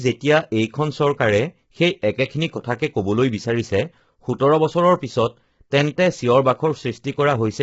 য়েতিয়া এইখন চৰকাৰে সেই একেখিনি কথাকে ক'বলৈ বিচাৰিছে ১৭ বছৰৰ পিছত তেন্তে চিঞৰ বাখৰৰ সৃষ্টি কৰা হৈছে